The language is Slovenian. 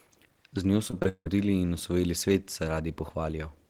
Z njo so prehodili in osvojili svet, se radi pohvalijo.